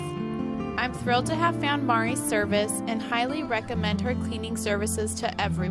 I'm thrilled to have found Mari's service and highly recommend her cleaning services to